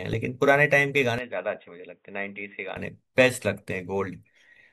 हैं लेकिन पुराने टाइम के गाने ज्यादा अच्छे मुझे लगते हैं नाइनटीज के गाने बेस्ट लगते हैं गोल्ड